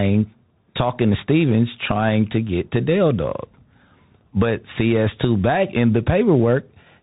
talking to Stevens, trying to get to Dale Dog. But CS2 back in the paperwork